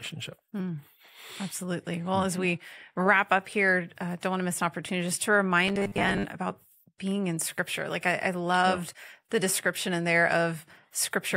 relationship. Mm, absolutely. Well, mm-hmm. as we wrap up here, uh, don't want to miss an opportunity just to remind again about being in Scripture. Like I, I loved yeah. the description in there of Scripture